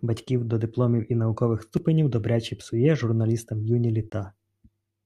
батьків до дипломів і наукових ступенів добряче псує журналістам юні літа.